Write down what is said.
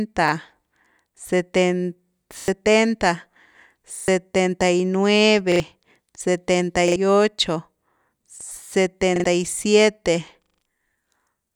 setenta-setenta, setenta y nueve, setenta y ocho, setenta y siete,